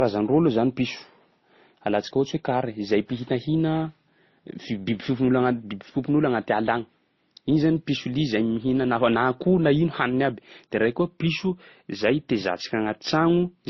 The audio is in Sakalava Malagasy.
karazany roa aloha zany piso, alantsika ohatsy hoe kary zay mpihinahina fi- biby fiofon'olo agnat- biby fiompin'olona agnaty ala agny. Igny zany pisolia zay mihina na f- na akoho na ino haniny aby. De raiky koa piso zay taizantsika agnaty tsagno